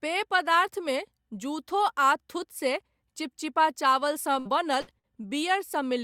पेय पदार्थमे ज़ुथो आ थुत्से, चिपचिपा चावलसँ बनल बियर सम्मिलित